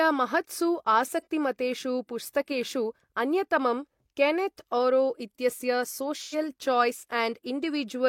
महत्सु आसक्तिमतेषु पुस्तकेषु अन्यतमं केनेत् ऑरो इत्यस्य सोषियल् चाय्स् अण्ड् इन्डिविजुयल्